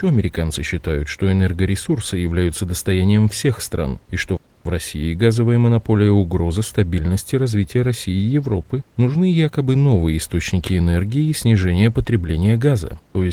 американцы Американцы считают, что энергоресурсы являются достоянием всех стран, и что в России газовая монополия – угроза стабильности развития России и Европы. Нужны якобы новые источники энергии и снижение потребления газа. То